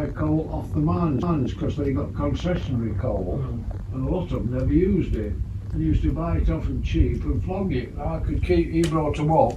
coal off the mines because they got concessionary coal. Mm. And a lot of them never used it and used to buy it off him cheap and flog it. I could keep, he brought them up,